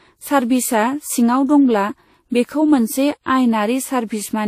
सार्भिसा सिङाव दंब्ला बेखौ मोनसे आइनारि सार्भिस